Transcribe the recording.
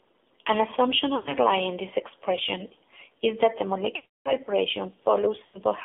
An assumption underlying these expressions is that the molecular vibration follows simple